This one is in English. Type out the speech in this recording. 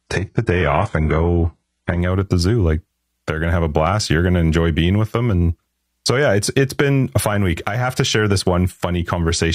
take the day off and go hang out at the zoo like they're gonna have a blast you're gonna enjoy being with them and so yeah it's it's been a fine week i have to share this one funny conversation